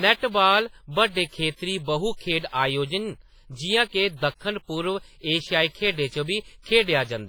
नैट्टबाल बड्डे खेतरी बहु खेढ आयोजन जिʼयां के दक्खन पूर्व एशियाई खेढें च बी खेढेआ जंदा